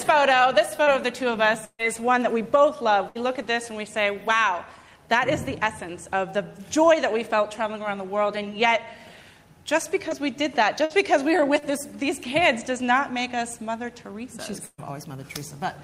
photo, this photo of the two of us is one that we both love. We look at this and we say, wow, that is the essence of the joy that we felt traveling around the world. And yet, just because we did that, just because we were with this, these kids, does not make us Mother Teresa. She's kind of always Mother Teresa, but